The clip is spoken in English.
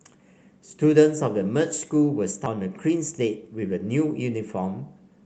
students of the merged school will start on a clean slate with a new uniform